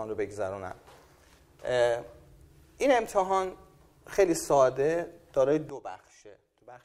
رو بگذرونم این امتحان خیلی ساده دارای دو بخشه دو بخش